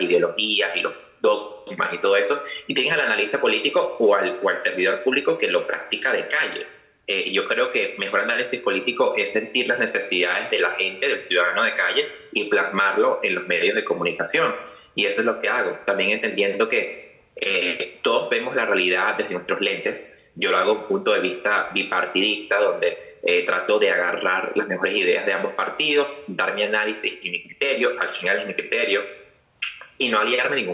ideologías y los dogmas y todo eso, y tienes al analista político al, o al servidor público que lo practica de calle eh, yo creo que mejor análisis político es sentir las necesidades de la gente, del ciudadano de calle y plasmarlo en los medios de comunicación. Y eso es lo que hago, también entendiendo que eh, todos vemos la realidad desde nuestros lentes. Yo lo hago un punto de vista bipartidista, donde eh, trato de agarrar las mejores ideas de ambos partidos, dar mi análisis y mi criterio, al final es mi criterio, y no aliarme a ningún